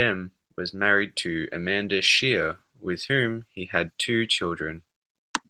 Demme was married to Amanda Scheer, with whom he had two children.